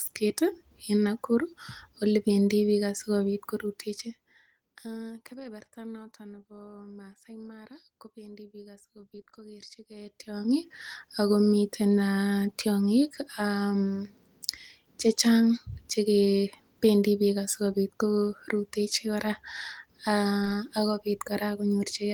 gate en Nakuru asikobit korutechi. Kebeberta noton nebo Masai Mara kobendii biik asikobit kokerchigee tiong'ik ako miten tiong'ik chechang chekebendii biik asikobit korutechi kora akobit kora konyorchigee